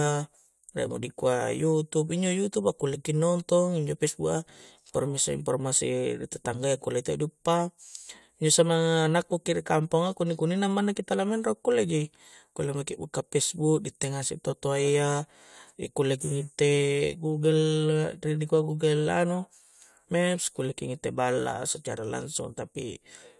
riek mo diku yutub, injo yutub a kulle ki nontong injo pesbuk a inpormasi-inpormasi ri tetanggayya kulle to'i ni uppa injo samang a nakku ki ri kamponga kunni-kunni na manna ki tala minro kulle ji kulle maki akbukka pesbuk, di itte ngasek totoayya kulle ki ngitte google riek nikua google anu maps kulle ki ngitte bala a secara langsung tapi